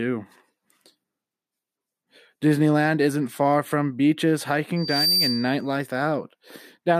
too. Disneyland isn't far from beaches, hiking, dining, and nightlife out. Down